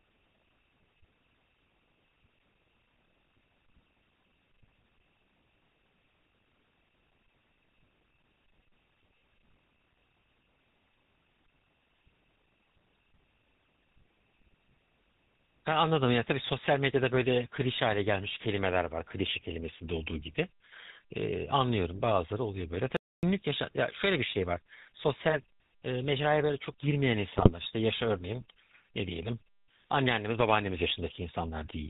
Ha, anladım ya tabii sosyal medyada böyle klişe hale gelmiş kelimeler var. Klişe kelimesinde olduğu gibi. Ee, anlıyorum bazıları oluyor böyle. Tabii günlük yaşa ya şöyle bir şey var. Sosyal e, mecraya böyle çok girmeyen insanlar işte yaşa örneğin ne diyelim. Anneannemiz babaannemiz yaşındaki insanlar diyeyim.